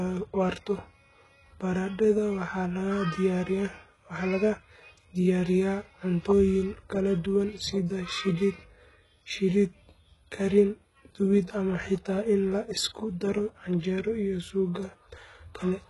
waarato. Baradhada waxaa laga diyaariyaa cuntooyin kala duwan sida shiilid, kariin, dubid ama xitaa in la isku daro canjeero iyo suugada kale.